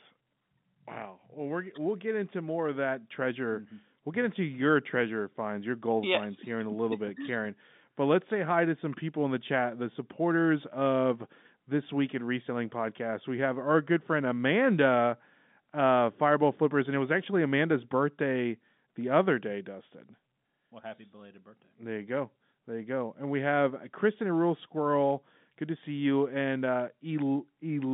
wow. Well, we're we'll get into more of that treasure. Mm-hmm. We'll get into your treasure finds, your gold yes. finds here in a little bit, Karen. But let's say hi to some people in the chat, the supporters of this week in reselling podcast. We have our good friend Amanda, uh, Fireball Flippers, and it was actually Amanda's birthday the other day, Dustin. Well, happy belated birthday! There you go, there you go. And we have Kristen and Real Squirrel. Good to see you. And uh, El- El-